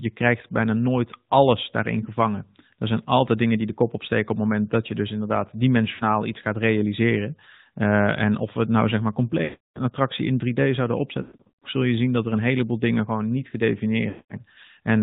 Je krijgt bijna nooit alles daarin gevangen. Er zijn altijd dingen die de kop opsteken op het moment dat je dus inderdaad dimensionaal iets gaat realiseren. Eh, en of we het nou zeg maar compleet attractie in 3D zouden opzetten, dan nog zul je zien dat er een heleboel dingen gewoon niet gedefinieerd zijn. En